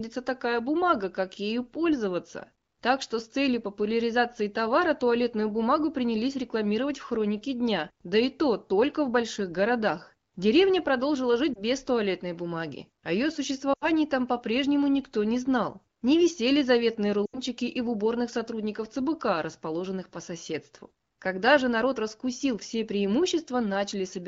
такая бумага, как ею пользоваться. Так что с целью популяризации товара туалетную бумагу принялись рекламировать в хронике дня, да и то только в больших городах. Деревня продолжила жить без туалетной бумаги. О ее существовании там по-прежнему никто не знал. Не висели заветные рулончики и в уборных сотрудников ЦБК, расположенных по соседству. Когда же народ раскусил все преимущества, начали